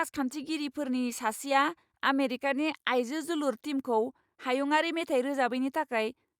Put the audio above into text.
राजखान्थिगिरिफोरनि सासेया आमेरिकानि आइजो जोलुर टीमखौ हायुंआरि मेथाइ रोजाबैनि थाखाय